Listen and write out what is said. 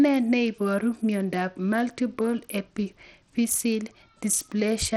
nee neiparu miondop Multiple epiphyseal dysplasia